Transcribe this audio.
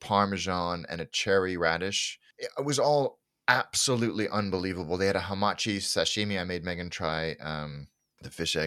parmesan, and a cherry radish. It was all absolutely unbelievable. They had a hamachi sashimi. I made Megan try um, the fish eggs